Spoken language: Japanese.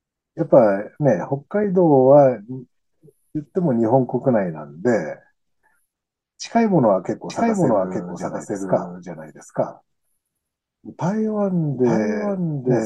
やっぱね、北海道は言っても日本国内なんで、近いものは結構探せるじゃないですか。台湾で、ね、